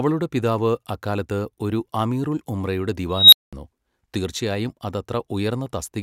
അവളുടെ പിതാവ് അക്കാലത്ത് ഒരു അമീറുൽ ഉംറയുടെ ദിവാനായിരുന്നു, തീർച്ചയായും അതത്ര ഉയർന്ന തസ്തികയല്ല.